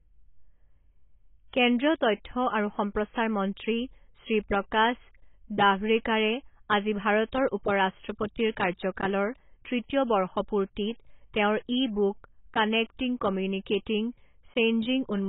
কেন্দ্ৰীয় তথ্য আৰু সম্প্ৰচাৰ মন্ত্ৰী শ্ৰী প্ৰকাশ ডাভড়েকাৰে আজি ভাৰতৰ উপ ৰাষ্ট্ৰপতিৰ কাৰ্যকালৰ তৃতীয় বৰ্ষপূৰ্তিত তেওঁৰ ebook connecting, communicating, changing